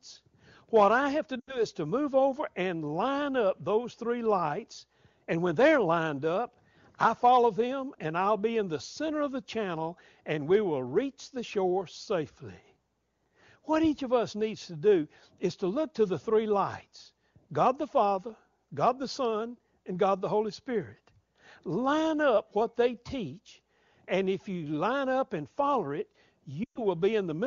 What I have to is to move over and line up those three lights, and when they're lined up, I follow them, and I'll be in the center of the channel, and we will reach the shore safely. What each of us needs to do is to look to the three lights God the Father, God the Son, and God the Holy Spirit. Line up what they teach, and if you line up and follow it, you will be in the middle